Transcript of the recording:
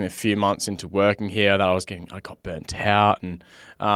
a few months into working here that I was getting, I got burnt out and